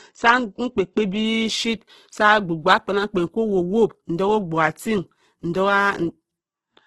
sa mkpa ekpo bi chip sa obuagha kpen-akpen kwu se owop ntogha,